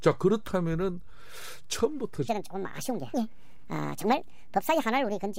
자 그렇다면은 처음부터 저는 조금 아쉬운 게. 예. 아 정말 법사위 하나를 우리 건지고